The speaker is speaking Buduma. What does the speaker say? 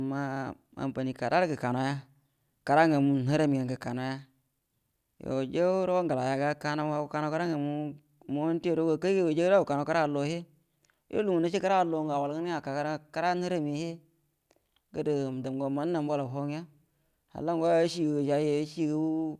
anfan’ kada, gə ka naw ya, kira ngamunarami au gəka na monti ‘a guaro akay ga guaya guəro au gəka naw kəra allo he, yao lugu nace kira allongwə auwal gan gyen aka kira monti a’ gədo lamgu manie mballaw faw ngəa, halla go gajay yacie ji gagu